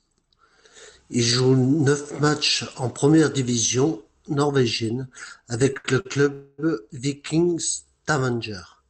Il joue neuf matchs en première division norvégienne avec le club du Viking Stavanger.